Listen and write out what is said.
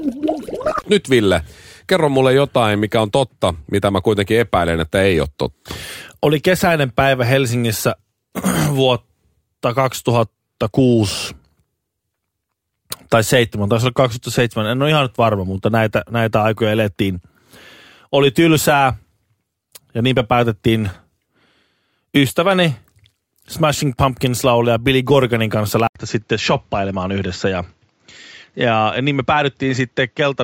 Nyt Ville, kerro mulle jotain, mikä on totta, mitä mä kuitenkin epäilen, että ei ole totta. Oli kesäinen päivä Helsingissä vuotta 2006 tai 7, se oli 2007, en ole ihan nyt varma, mutta näitä, näitä aikoja elettiin. Oli tylsää ja niinpä päätettiin ystäväni Smashing Pumpkins laulaja Billy Gorganin kanssa lähteä sitten shoppailemaan yhdessä ja, ja niin me päädyttiin sitten Keltainen